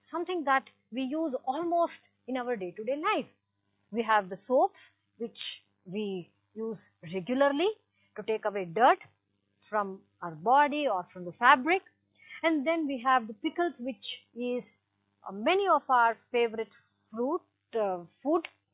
something that we use almost in our day-to-day -day life. We have the soaps which we use regularly to take away dirt from our body or from the fabric and then we have the pickles which is uh, many of our favorite fruit uh, food